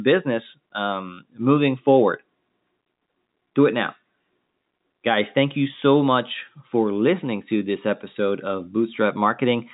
business um, moving forward do it now guys thank you so much for listening to this episode of bootstrap marketing